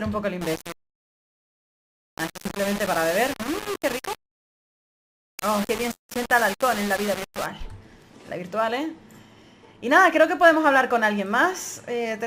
un poco el imbécil. Ah, esto es simplemente para beber. Mmm, qué rico. Oh, qué bien sienta el halcón en la vida virtual. La virtual, ¿eh? Y nada, creo que podemos hablar con alguien más. Eh,